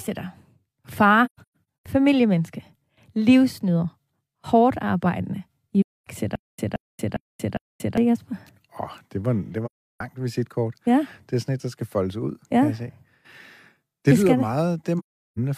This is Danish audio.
Far. Familiemenneske. Livsnyder. Hårdt arbejdende. Iværksætter. det, Jesper? Åh, oh, det var, det langt visitkort. Ja. Det er sådan et, der skal foldes ud, ja. kan jeg se. Det, det lyder det. meget, det er rammende,